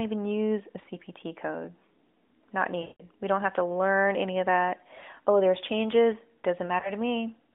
even use a CPT code. Not needed. We don't have to learn any of that. Oh, there's changes. Doesn't matter to me.